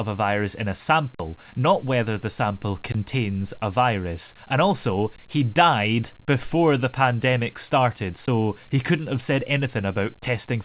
a virus in a sample not whether the sample contains a virus. And also, he died before the pandemic started, so he couldn't have said anything about testing